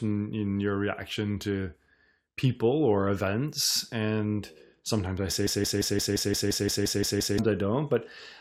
in, in your reaction to people or events, and sometimes I say Sometimes I don't, but